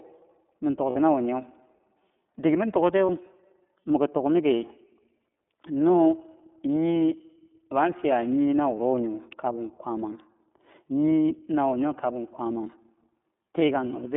mi tokti na wo nyeu dike mi toktiyeu ma ki tok miki no nii ba an, fiya nii na wuro nyo kabum kwaamam nii na wo nyo kabum kwaamam tikang nub